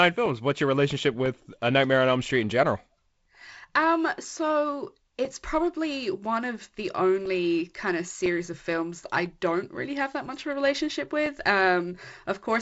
nine films, what's your relationship with A Nightmare on Elm Street in general? Um, so it's probably one of the only kind of series of films I don't really have that much of a relationship with. Um, of course,